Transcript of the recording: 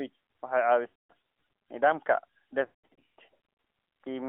waxay caawisaa nidaamka dheef-shiid